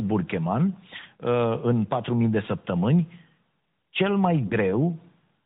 Burkeman uh, în 4000 de săptămâni, cel mai greu